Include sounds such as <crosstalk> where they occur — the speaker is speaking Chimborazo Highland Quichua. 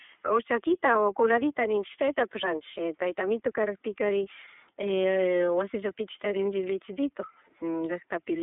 <noise> orchatita, o coladita ninchik chaytapish ranchik tayta amito karakpikarin <noise> wasillapitik charichik lechellito, llacktapi